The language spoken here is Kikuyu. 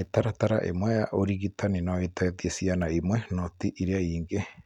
Mĩtaratara ĩmwe ya ũrigitani no ĩteithie ciana imwe no ti iria ingĩ.